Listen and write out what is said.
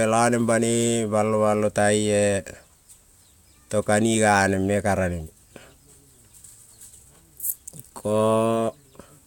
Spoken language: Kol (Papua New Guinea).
neng banoi balo balo taie tong kanige anengme ka raneme,